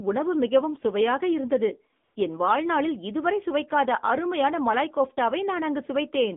உணவு மிகவும் சுவையாக இருந்தது. என் வாழ்நாளில் இதுவரை சுவைக்காத அருமையான மலாய் கோஃப்தாவை நான் அங்கு சுவைத்தேன்.